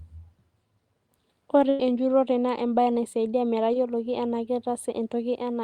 Ore enjurrore naa embae naisaidia metayioloki enaa ketaase entoki enaa